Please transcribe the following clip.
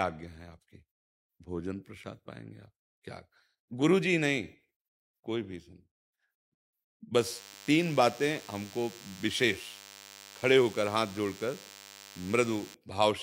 आज्ञा है आपकी भोजन प्रसाद पाएंगे आप क्या गुरु जी नहीं कोई भी सुन बस तीन बातें हमको विशेष खड़े होकर हाथ जोड़कर मृदु भाव